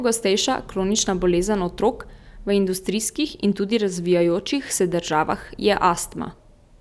Najpogostejša kronična bolezen otrok v industrijskih in tudi razvijajočih se državah je astma.